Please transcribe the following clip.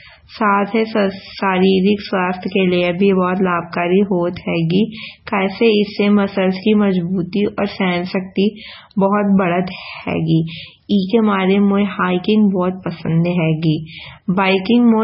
शारीरिक स्वास्थ्य के लिए भी भोत लन्हकारी होत हैगी। कयसे इसे मसल्स की मजबूती और सहनशक्ति बहुत बढ़हत हैगी। एके मारे मोये हाइकिंग भोत पसंद हैगी। बाइकिंग